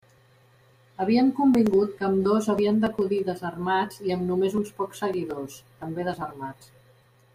Havien convingut que ambdós havien d'acudir desarmats i amb només uns pocs seguidors, també desarmats.